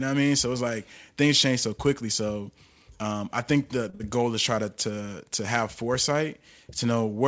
know what I mean? So it's like things change so quickly. So um, I think the the goal is try to, to to have foresight to know where